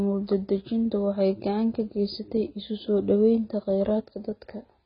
Maamul-daadejintu waxay gacan ka gaysatay isu soo dhawaynta kheyraadka dadka.